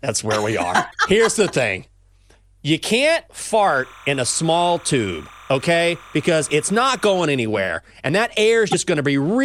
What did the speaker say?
That's where we are. Here's the thing you can't fart in a small tube, okay? Because it's not going anywhere. And that air is just going to be